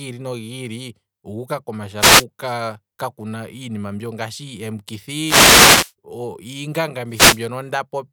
giili nogiili, guuka komshala hu kakuna iinima mbyo ngaashi em'kithi, iingangamithi mbyono nda